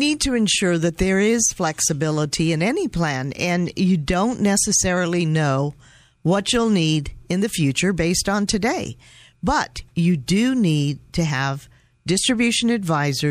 need to ensure that there is flexibility in any plan, and you don't necessarily know what you'll need in the future based on today. But you do need to have distribution advisors